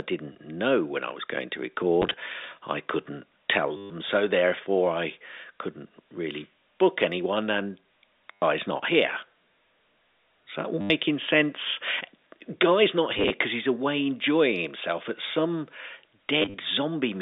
didn't know when I was going to record, I couldn't tell them, so therefore I couldn't really book anyone, and Guy's not here. Is that all making sense? Guy's not here because he's away enjoying himself at some dead zombie